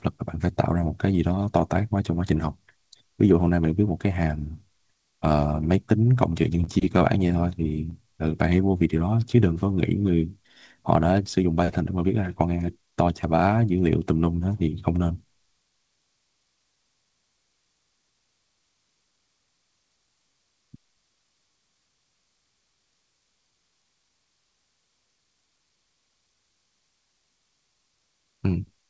lực là bạn phải tạo ra một cái gì đó to tát quá trong quá trình học ví dụ hôm nay bạn viết một cái hàm ờ, máy tính cộng trừ nhân chia cơ bản vậy thôi thì ừ, bạn hãy vô vì điều đó chứ đừng có nghĩ người họ đã sử dụng Python để mà viết ra con nghe to chà bá dữ liệu tùm lum đó thì không nên ừ.